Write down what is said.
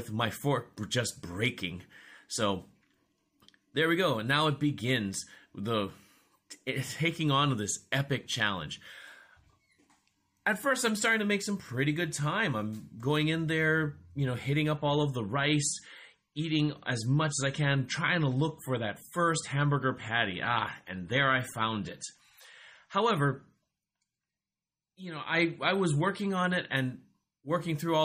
my fork just breaking. So there we go. And now it begins the taking on this epic challenge. At first, I'm starting to make some pretty good time. I'm going in there, you know, hitting up all of the rice, eating as much as I can, trying to look for that first hamburger patty. Ah, and there I found it. However, you know, I, I was working on it and working through all